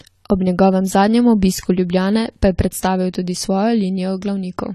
Ob njegovem zadnjem obisku Ljubljane pa je predstavil tudi svojo linijo glavnikov.